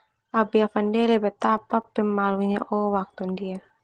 Au be afandele betapa pemalu nya oh waktu ndia.